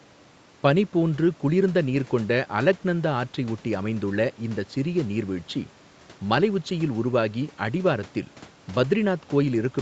பனி போன்று குளிர்ந்த நீர் கொண்ட அலக்நந்தா ஆற்றை ஒட்டி அமைந்துள்ள இந்தச் சிறிய நீர்வீழ்ச்சி, மலை உச்சியில் உருவாகி அடிவாரத்தில் பத்ரிநாத் கோயில்